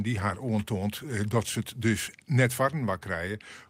die haar ontoont eh, dat ze het dus net warm krijgen.